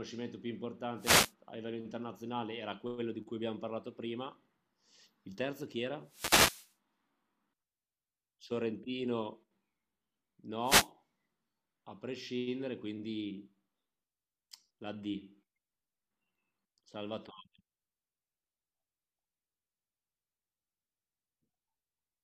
riconoscimento più importante na- a livello internazionale era quello di cui abbiamo parlato prima. Il terzo chi era? Sorrentino, no, a prescindere, quindi la D, Salvatore.